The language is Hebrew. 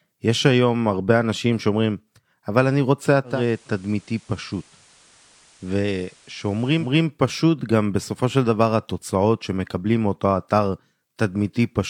יש היום הרבה אנשים שאומרים, אבל אני רוצה אתר אה, תדמיתי פשוט. ושאומרים פשוט, גם בסופו של דבר התוצאות שמקבלים מאותו אתר תדמיתי